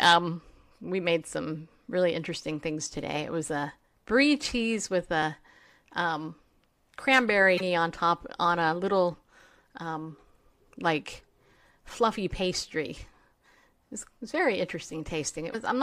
um, we made some really interesting things today. It was a brie cheese with a um, cranberry thingy on top on a little um, like fluffy pastry it's, it's very interesting tasting. It was. I'm